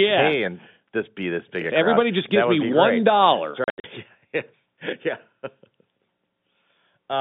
yeah. pay and this be this big. Everybody just gives me one dollar. That's right. yes. Yeah.